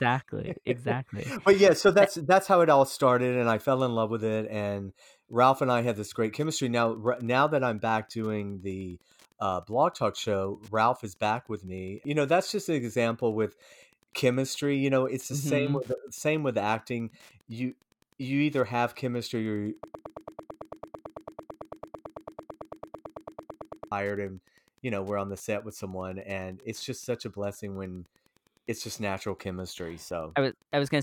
exactly. Exactly. but yeah, so eh that's that's how it all started, and I fell in love with it. And Ralph and I had this great chemistry. Now now that I'm back doing the uh, blog talk show, Ralph is back with me. You know, that's just an example with chemistry. You know, it's the mm-hmm. same with same with acting. You you either have chemistry or you, hired and you know we're on the set with someone and it's just such a blessing when it's just natural chemistry so i was i was going to